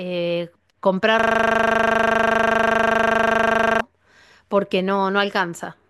eh, comprar porque no, no alcanza.